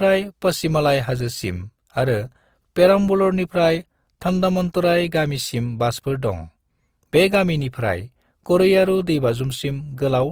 पचीमलाई हाजोसिम, आरो पेरम्बलूरनिफ्राय थन्डामन्तुरई गामिसिम बासफोर दं। बे गामिनिफ्राय करैयारू दैबाज्रुमसिम गोलाव